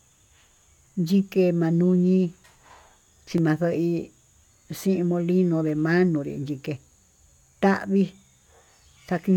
yikii mañukí, chinandoí xhín molino de mano yiké tavii